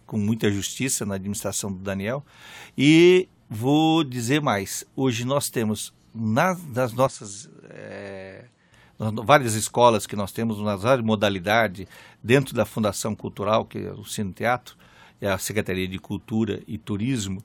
Com muita justiça na administração do Daniel. E vou dizer mais: hoje nós temos nas, nas nossas é, várias escolas que nós temos nas várias modalidades, dentro da Fundação Cultural, que é o Cine Teatro, é a Secretaria de Cultura e Turismo,